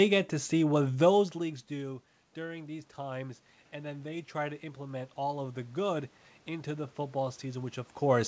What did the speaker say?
get to see what those leagues do during these times and then they try to implement all of the good into the football season, which of course